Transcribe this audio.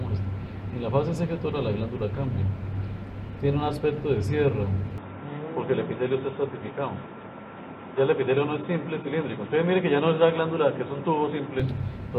esto. En la fase secretora la glándula cambia. Tiene un aspecto de sierra, porque el epitelio está estratificado. Ya el epitelio no es simple, cilíndrico. Entonces mire que ya no es la glándula, que es un tubo simple,